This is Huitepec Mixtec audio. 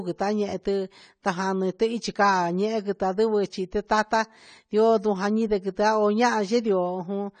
ndañetu tajani tuichí ka ñee tandubu chite tata, yo jadiñe nduku ña'a xhidio ujun